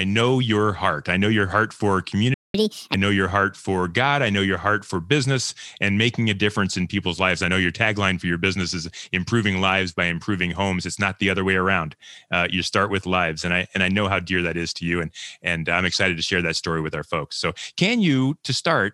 know your heart. I know your heart for community. I know your heart for God. I know your heart for business and making a difference in people's lives. I know your tagline for your business is improving lives by improving homes. It's not the other way around. Uh, you start with lives, and I and I know how dear that is to you, and and I'm excited to share that story with our folks. So, can you to start